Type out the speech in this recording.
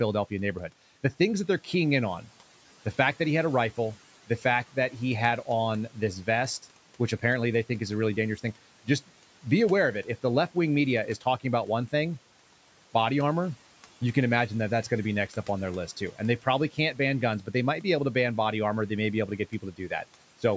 Philadelphia neighborhood. The things that they're keying in on the fact that he had a rifle, the fact that he had on this vest, which apparently they think is a really dangerous thing. Just be aware of it. If the left wing media is talking about one thing, body armor, you can imagine that that's going to be next up on their list too. And they probably can't ban guns, but they might be able to ban body armor. They may be able to get people to do that. So